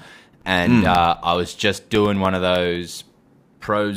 and mm. uh, I was just doing one of those pros.